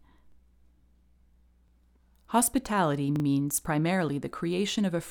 Hospitality means primarily the creation of a